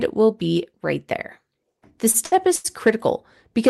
will be right there. This step is critical because